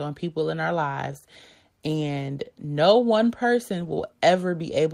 on people in our lives and no one person will ever be able